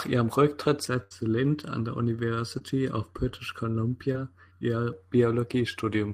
ihrem Rücktritt setzte Lindh an der University of British Columbia ihr Biologie-Studium